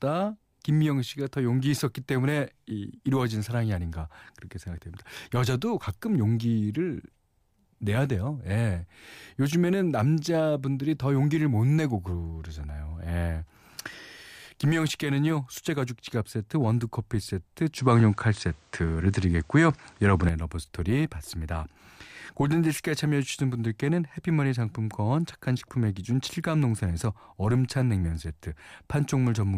김미영 씨가 더 용기 있었기 때문에 이, 이루어진 사랑이 아닌가 그렇게 생각됩니다. 여자도 가끔 용기를 내야 돼요. 예. 요즘에는 남자분들이 더 용기를 못 내고 그러잖아요. 예. 김명식께는요 수제가죽 지갑 세트, 원두커피 세트, 주방용 칼 세트를 드리겠고요. 여러분의 러브스토리 받습니다. 골든디스크에 참여해주시는 분들께는 해피머니 상품권, 착한 식품의 기준 7감농산에서 얼음찬 냉면 세트, 판촉물